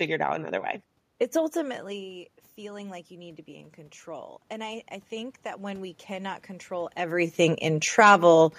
figured out another way. It's ultimately feeling like you need to be in control. And I, I think that when we cannot control everything in travel,